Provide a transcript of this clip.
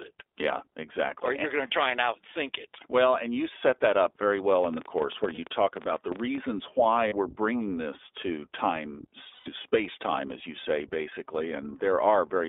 it. Yeah, exactly. Or you're going to try and outthink it. Well, and you set that up very well in the course where you talk about the reasons why we're bringing this to time, space time, as you say, basically. And there are very